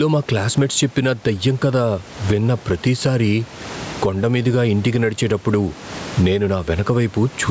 మా క్లాస్మేట్స్ చెప్పిన దెయ్యం కథ విన్న ప్రతిసారీ, కొండ మీదుగా ఇంటికి నడిచేటప్పుడు నేను నా వెనుక వైపు